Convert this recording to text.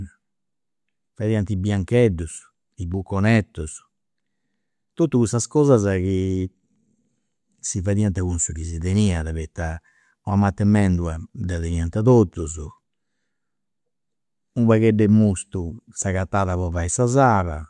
fadiant i' biancheddus, i' buconettus, totus cussas cosas chi si fadiant cun su chi si teniat, poita una mat'e mendula dda teniant totus u' paghedd'e mustu s'agatat po fai sa saba